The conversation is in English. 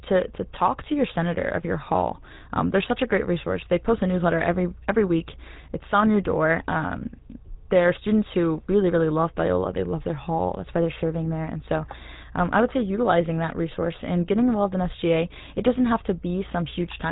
to to talk to your senator of your hall. Um, they're such a great resource. They post a newsletter every every week. It's on your door. Um, are students who really really love Biola. They love their hall. That's why they're serving there. And so, um, I would say utilizing that resource and getting involved in SGA. It doesn't have to be some huge time